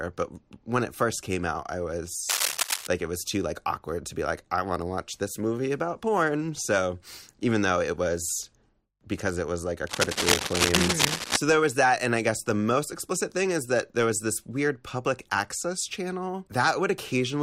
but when it first came out, I was like it was too like awkward to be like I want to watch this movie about porn. So even though it was because it was like a critically acclaimed. Mm-hmm. So there was that. And I guess the most explicit thing is that there was this weird public access channel that would occasionally